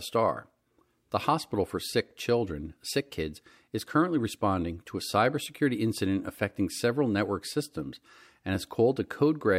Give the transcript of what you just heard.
Star. The Hospital for Sick Children, Sick Kids, is currently responding to a cybersecurity incident affecting several network systems and is called a code gray